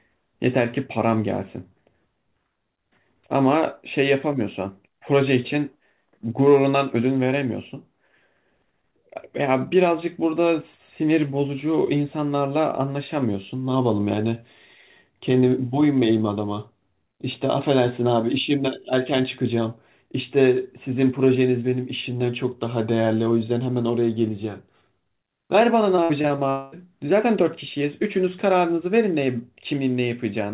Yeter ki param gelsin. Ama şey yapamıyorsun. Proje için gururundan ödün veremiyorsun. Veya birazcık burada sinir bozucu insanlarla anlaşamıyorsun. Ne yapalım yani? Kendi boyun eğeyim adama? İşte affedersin abi işimden erken çıkacağım. İşte sizin projeniz benim işimden çok daha değerli. O yüzden hemen oraya geleceğim. Ver bana ne yapacağım Zaten dört kişiyiz. Üçünüz kararınızı verin ne, kimin ne yapacağını.